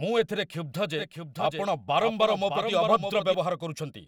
ମୁଁ ଏଥିରେ କ୍ଷୁବ୍ଧ ଯେ ଆପଣ ବାରମ୍ବାର ମୋ ପ୍ରତି ଅଭଦ୍ର ବ୍ୟବହାର କରୁଛନ୍ତି।